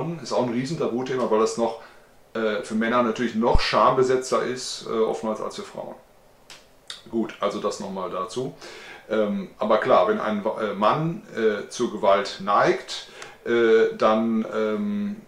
Ist auch ein riesen Tabuthema, weil das noch für Männer natürlich noch schambesetzter ist, oftmals als für Frauen. Gut, also das nochmal dazu. Ähm, aber klar, wenn ein äh, Mann äh, zur Gewalt neigt, äh, dann ähm,